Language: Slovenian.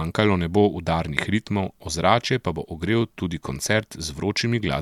Manjkalo ne bo udarnih ritmov, ozračje pa bo ogrel tudi koncert z vročimi